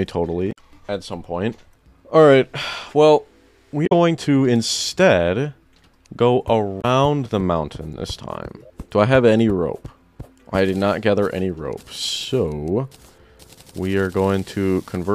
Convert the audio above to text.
totally at some point. Alright, well, we going to instead go around the mountain this time. Do I have any rope? I did not gather any rope, so we are going to convert